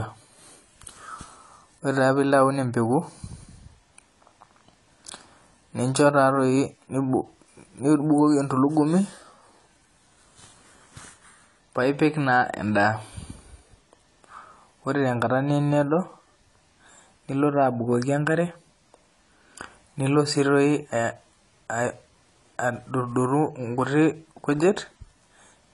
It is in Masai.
Ore taa pilo aun empeku, nincho tatoi nibukoki entulugumi, paipik naa endaa. Ore tenkata nemeedo, nilo taa abukoki enkare, nilo si toi adotdotu nkuti kujit,